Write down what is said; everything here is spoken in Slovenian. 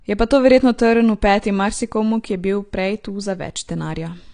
Je pa to verjetno trn v peti marsikomu, ki je bil prej tu za več denarja.